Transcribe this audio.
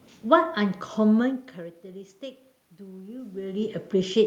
what uncommon characteristic do you really appreciate